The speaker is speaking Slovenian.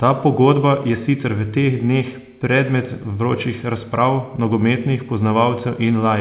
Ta pogodba je sicer v teh dneh predmet vročih razprav nogometnih poznavalcev in